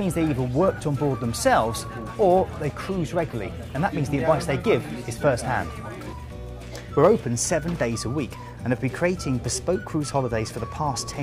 means they either worked on board themselves or they cruise regularly, and that means the advice they give is first hand. We're open seven days a week and have been creating bespoke cruise holidays for the past